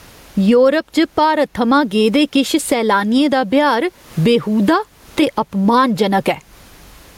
Europe च भारत थमां गेदे किश सैलानियें दा ब्यहार बेहूदा ते अपमानजनक ऐ।